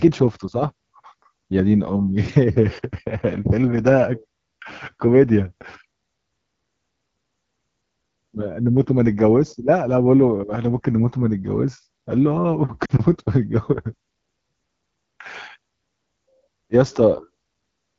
اكيد شفته صح يا دين امي الفيلم ده كوميديا ما- نموت وما نتجوزش لا لا بقول له احنا ممكن نموت وما نتجوزش قال له اه ممكن نموت وما نتجوزش يا اسطى